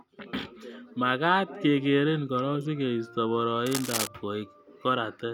Makaat kekerin korok sikeisto boroindob koek koratet